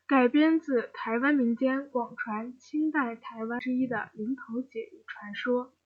改编自台湾民间广传清代台湾之一的林投姐一传说。